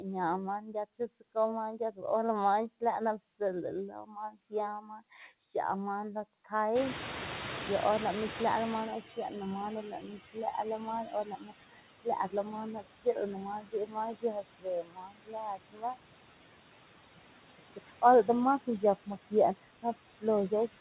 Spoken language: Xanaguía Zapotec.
xkaña man giat xnuse gow man giat o or lëꞌ man xlëꞌ nap sdzila lo man sia man xc̲h̲aꞌ man lad kay y or lëꞌma xlëꞌ lo man lo xienna man lëꞌma xlëꞌ lo man lëꞌ or lëꞌma xlëꞌda lo man nap c̲h̲ilna man ziꞌd man xias xbe man lëdma este or lëꞌ demakná c̲h̲ap mak yeꞌn nap xlox